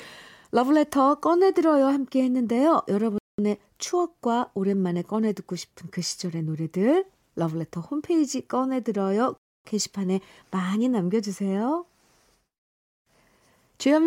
러브레터 꺼내들어요 함께 했는데요. 여러분의 추억과 오랜만에 꺼내듣고 싶은 그 시절의 노래들 러브레터 홈페이지 꺼내들어요 게시판에 많이 남겨주세요. 주현미의